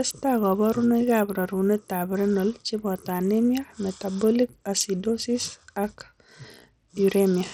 kotestai kaborunoikap rerunetab renal cheboto anemia, metabolic acidosis ak uremia.